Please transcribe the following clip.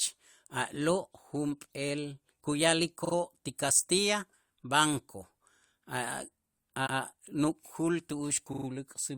a'lo' junp'eel kuya'likoo' ti kastiya banco a' nukul kuluk'sib'il